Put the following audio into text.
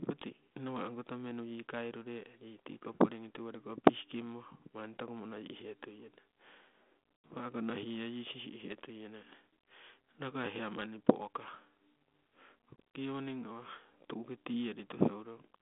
poti nawa' ong koto menu yii kairuree yii tiko porigi tiworiko pihkimmo manni toku monoi'he tuiana nawa'ko nohiyo yii sihi'he tuiana anakai hiya manni po'kah, yewoning ngawah tu'ki tiyori tuheurong